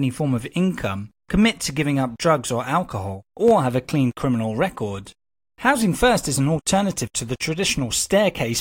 any form of income, commit to giving up drugs or alcohol, or have a clean criminal record. Housing First is an alternative to the traditional staircase